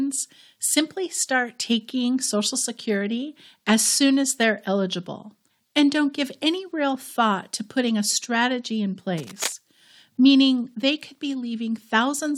simply start taking Social Security as soon as they're eligible and don't give any real thought to putting a strategy in place? Meaning they could be leaving thousands